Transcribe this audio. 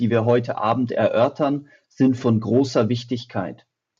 die wir heute Abend erörtern, sind von großer Wichtigkeit.